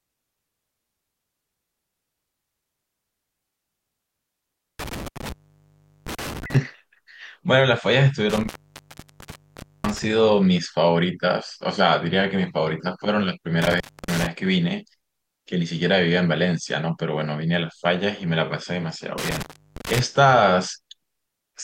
Bueno, las fallas estuvieron sido mis favoritas, o sea, diría que mis favoritas fueron la primera vez que vine, que ni siquiera vivía en Valencia, ¿no? Pero bueno, vine a las fallas y me la pasé demasiado Estas